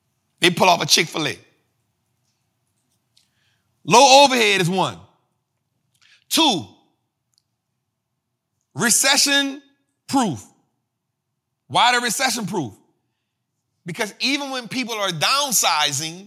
They pull off a Chick fil A. Low overhead is one. Two, recession proof. Why the recession proof? Because even when people are downsizing,